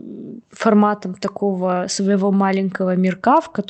форматом такого своего маленького мирка, в